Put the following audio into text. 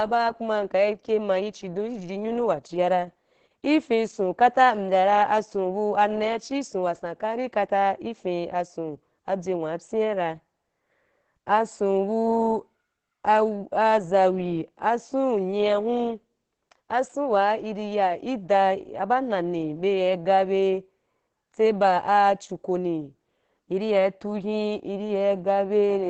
ba kuma ndi ke ma yi chidon i jiji anyunua wa chi kara i fen ason kata mbya dan ra ason bu anea chi ason wa san kari kata ki fen ason abu atswei ngwa abyia ra ason bu a zawi ason nyin hun ason wa i ri ya ki da ba nani be ya i ga bye tsa ba a chukone i ri ya tu ahin i ri ga bye nde